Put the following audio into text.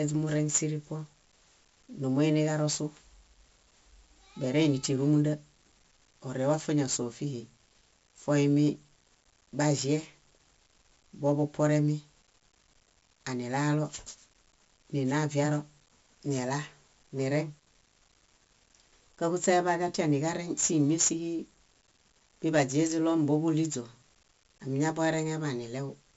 síripuõ, numuiniġarosu bereini tírumunda. Orẽwa fóñasoofihi foimi baĵie boḃupuoremi anilaalo, nina viaro nila nireŋ. Káhuśa eḃaġatia niġareŋ símiesihi biḃaźie źiɭomi bóḃuɭiźo, amiñaḃoereŋeḃaan niɭew